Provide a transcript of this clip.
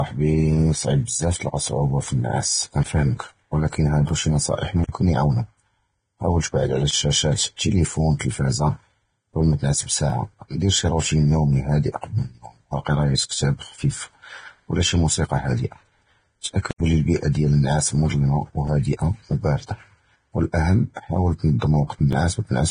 אָצַחְבִּי צְעִיב בְּזַאפ תִּלְקָא صְעוּבּ פִי נְעָאס, קִנְפְהַם כִּינְתִי, וְלָקִין הַדִּי שִי נְצִיחָאתִי מֻכְתַר יְעַאוּנוּכּ, חַאווּל תִבְעִיד עַלַהָא שַּׁאשָּׁאט אִל-טֵלִיפוֹן וְהַטֵלְוִיזְיָה קִבְּלְ מַאת נִנֻוּד בְּסַאַעַה, דִיר שִי רוּטִין יוֹמִי חַאדִיאָה קִבְּלְ נְעָאס כְּחַל קִרְאַאת כִּתָּאב חַפִיפ וְלָא שִי מוּסִיקָא חַאדִיאָה, תַּאֻכֵּד בְּלִי אִל-בִּי'אַה דִיַּל נְעָאס מֻזְלִימָה חַאדִיאָה וּבָּארִידָה, וְהָאֻחַּם חַאווּל תִנְזַםּ זְמַן נְעָאס וְתִנֻוּד